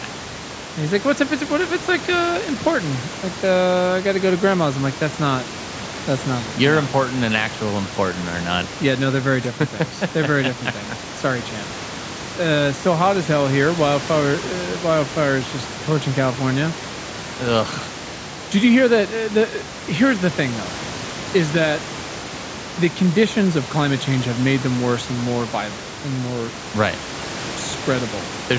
And he's like, "What's if it's what if it's like uh, important? Like uh, I got to go to grandma's." I'm like, "That's not. That's not. You're no. important and actual important are not. Yeah, no, they're very different things. they're very different things. Sorry, champ. Uh, still hot as hell here. Wildfire, uh, wildfire is just torching California. Ugh. Did you hear that? Uh, the here's the thing though, is that the conditions of climate change have made them worse and more violent and more right spreadable. They're